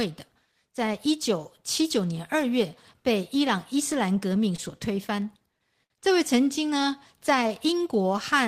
位的，在一九七九年二月被伊朗伊斯兰革命所推翻。这位曾经呢在英国和